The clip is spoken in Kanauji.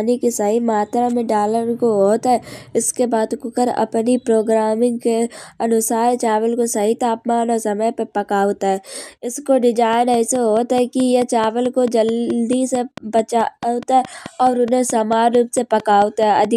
की सही मात्रा में डालन को होत है। इसके बाद कूकर अपनी प्रोग्रामिंग के अनुसार चावल को सही तापमान और समय पे पकावट है। इसको डिज़ाइन ऐसो होत है। कि य़े चावल को जल्दी से बचावट है। और उन्हे समान रूप से पकावट है।